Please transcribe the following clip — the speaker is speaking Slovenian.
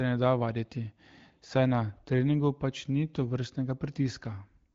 ne da vaditi, saj na treningu pač ni tovrstnega pritiska.